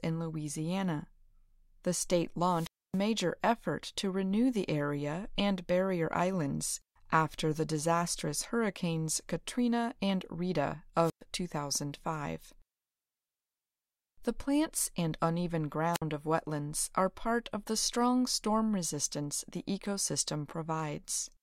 in Louisiana. The state launched major effort to renew the area and barrier islands after the disastrous hurricanes Katrina and Rita 2005. The plants and uneven ground of wetlands are part of the strong storm resistance the ecosystem provides.